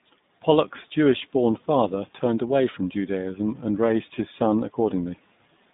Pollock's Jewish-born father turned away from Judaism, and raised his son accordingly.